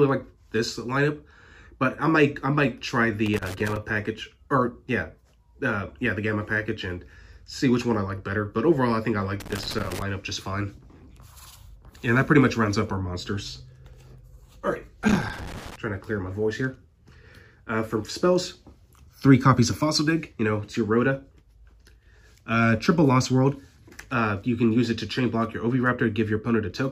like this lineup. But I might I might try the uh, Gamma package, or yeah, uh, yeah, the Gamma package and see which one I like better. But overall, I think I like this uh, lineup just fine. And that pretty much rounds up our monsters. All right, trying to clear my voice here. Uh, for spells, three copies of Fossil Dig. You know, it's your Rhoda. Uh, Triple Lost World. Uh, you can use it to chain block your Oviraptor, give your opponent a token,